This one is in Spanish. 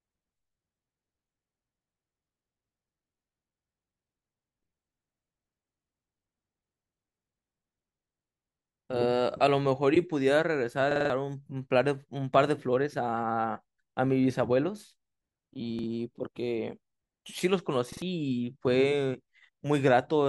Eh, a lo mejor y pudiera regresar a dejar un, un par de, un par de flores a, a mis bisabuelos y porque sí los conocí y fue muy grato